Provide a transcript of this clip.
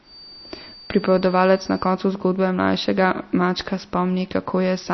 Pripovedovalec na koncu zgodbe mlajšega Mačka spomni, kako je